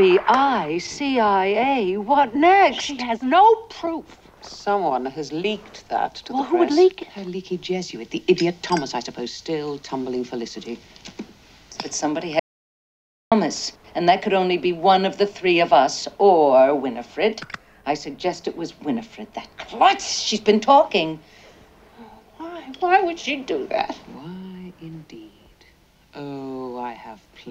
FBI, CIA, what next? She has no proof. Someone has leaked that to well, the press. who would leak it? A leaky Jesuit. The idiot Thomas, I suppose, still tumbling Felicity. But somebody had Thomas. And that could only be one of the three of us or Winifred. I suggest it was Winifred, that klutz. She's been talking. Why? Why would she do that? Why, indeed. Oh, I have